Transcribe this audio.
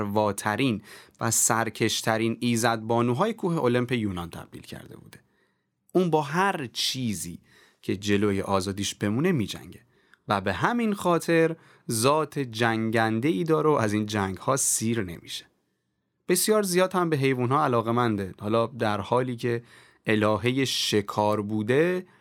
بیپرواترین و سرکشترین ایزد بانوهای کوه المپ یونان تبدیل کرده بوده اون با هر چیزی که جلوی آزادیش بمونه میجنگه و به همین خاطر ذات جنگنده ای داره و از این جنگ ها سیر نمیشه بسیار زیاد هم به حیوان ها علاقه منده حالا در حالی که الهه شکار بوده